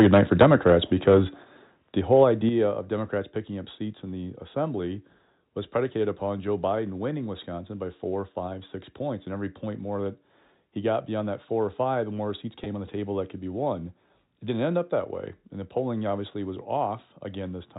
good night for Democrats because the whole idea of Democrats picking up seats in the assembly was predicated upon Joe Biden winning Wisconsin by four, five, six points. And every point more that he got beyond that four or five, the more seats came on the table that could be won. It didn't end up that way. And the polling obviously was off again this